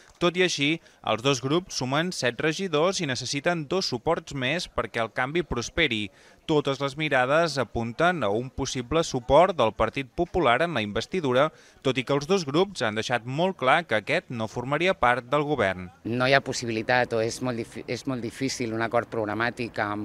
Tot i així, els dos grups sumen set regidors i necessiten dos suports més perquè el canvi prosperi. Totes les mirades apunten a un possible suport del Partit Popular en la investidura, tot i que els dos grups han deixat molt clar que aquest no formaria part del govern. No hi ha possibilitat o és molt, és molt difícil un acord programàtic amb